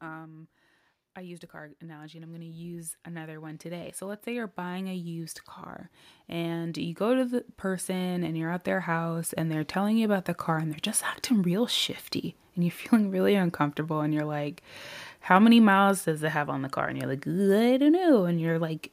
um, I used a car analogy and I'm going to use another one today. So let's say you're buying a used car and you go to the person and you're at their house and they're telling you about the car and they're just acting real shifty and you're feeling really uncomfortable and you're like, how many miles does it have on the car? And you're like, I don't know. And you're like,